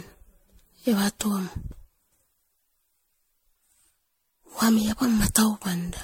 evatom wuam apam matau pam era